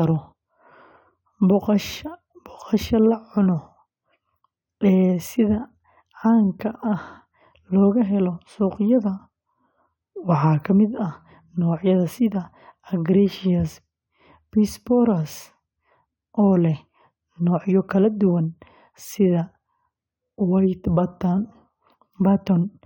karo. Boqosha la cuno ee sida caanka ah looga helo suuqyada waxaa ka mid ah noocyada sida Agaricus bisporus, oo leh noocyo kala duwan sida white button,